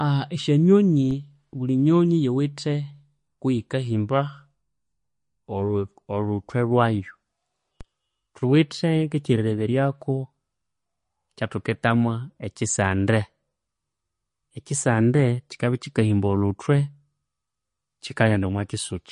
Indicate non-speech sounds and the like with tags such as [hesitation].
[hesitation] Esyanyonyi, buli nyonyi yiwithe kuyikahimba olhuthwe lhwayu. Thuwithe ngekyirireberyaku, ekyathuketamu ekyisande. Ekyisande kyikabya kyikahimba olhuthwe, kyikaghenda omwakyisukyi,